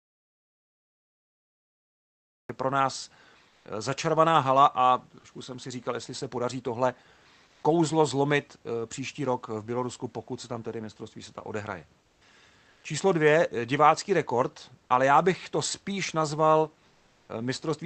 a pro nás eh, začarovaná hala a trošku jsem si říkal, jestli se podaří tohle kouzlo zlomit eh, příští rok v Bělorusku, pokud se tam tedy mistrovství světa odehraje. Číslo dvě, eh, divácký rekord, ale já bych to spíš nazval mistrovství